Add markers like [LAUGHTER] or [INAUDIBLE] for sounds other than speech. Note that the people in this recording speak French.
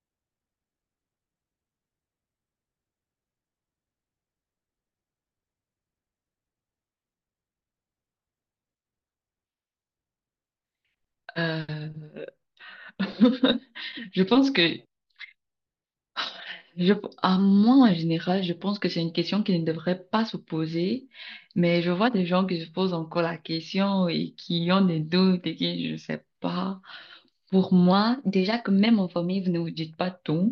Euh, [LAUGHS] je pense que, je, à moi en général, je pense que c'est une question qui ne devrait pas se poser, mais je vois des gens qui se posent encore la question et qui ont des doutes et qui, je sais pas. Pour moi, déjà que même en famille, vous ne vous dites pas tout.